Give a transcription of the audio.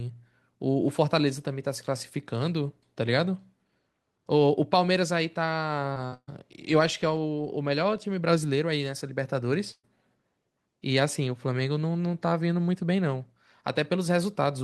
O, o Fortaleza também tá se classificando, tá ligado? O, o Palmeiras aí tá. Eu acho que é o, o melhor time brasileiro aí nessa Libertadores. E assim, o Flamengo não, não tá vindo muito bem, não. Até pelos resultados.